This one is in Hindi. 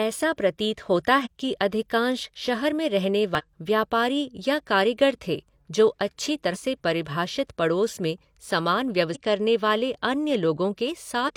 ऐसा प्रतीत होता कि अधिकांश शहर में रहने व्यापारी या कारीग़र थे जो अच्छी से परिभाषित पड़ोस में समान व्यवसाय करने वाले अन्य लोगों के साथ रहते